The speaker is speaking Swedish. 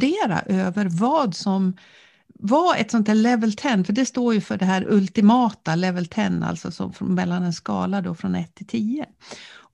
fundera över vad som var ett sånt där level 10, för det står ju för det här ultimata level 10, alltså som från, mellan en skala då från 1 till 10.